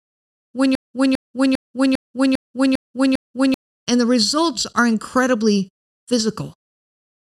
When your and the results are incredibly physical.